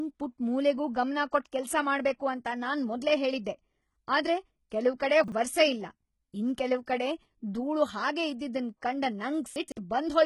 ಪುಟ್ ಮೂಲೆಗೂ ಗಮನ ಕೊಟ್ ಕೆಲ್ಸ ಮಾಡ್ಬೇಕು ಅಂತ ನಾನ್ ಮೊದ್ಲೇ ಹೇಳಿದ್ದೆ ಆದ್ರೆ ಕೆಲವ್ ಕಡೆ ವರ್ಸೆ ಇಲ್ಲ ಇನ್ ಕೆಲವ್ ಕಡೆ ದೂಳು ಹಾಗೆ ಇದ್ದಿದನ್ ಕಂಡ ನಂಗ್ ಸಿಟ್ ಬಂದ್